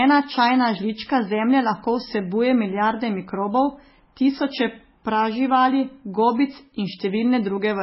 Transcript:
Ena čajna žlička zemlje lahko vsebuje milijarde mikrobov, tisoče praživali, gobic in številne druge